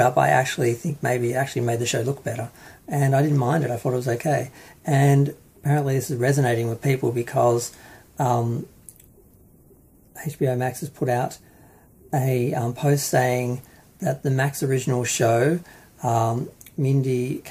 up, I actually think maybe it actually made the show look better. And I didn't mind it, I thought it was okay. And apparently this is resonating with people because um, HBO Max has put out a um, post saying that the Max original show, um, Mindy